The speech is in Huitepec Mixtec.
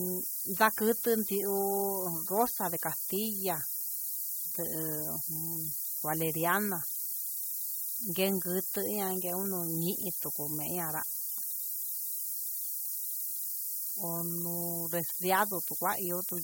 ndakuti'u ti'u, rosa de castilla he jun valeriana, nguen njutu unu níí ituku iin anrá, ono refriado nikuayuu